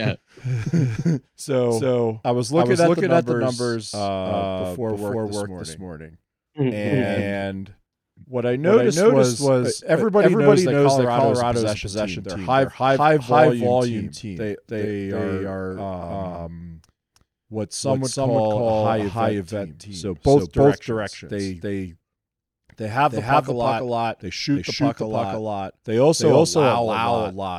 yeah, so I was looking at the numbers uh, before work this morning, mm-hmm. and what I noticed was uh, everybody knows that Colorado is a possession team. They're high high volume team. They they are um, what some would call a high event team. So both directions. They they have the puck a lot. They shoot the puck a lot. They also allow a lot